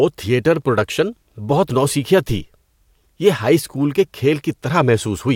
Theatre production بہت نوسیکھیا تھی۔ یہ ہائی اسکول کے کھیل کی طرح محسوس ہوئی۔